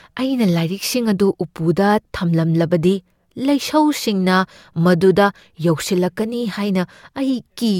ꯑꯩꯅ ꯂꯥꯏꯔꯤꯛꯁꯤꯡ ꯑꯗꯨ ꯎꯞꯄꯨꯗ ꯊꯝꯂꯝꯂꯕꯗꯤ, ꯂꯩꯁꯧꯁꯤꯡꯅ ꯃꯗꯨꯗ ꯌꯧꯁꯤꯜꯂꯛꯀꯅꯤ ꯍꯥꯏꯅ ꯑꯩ ꯀꯤ꯫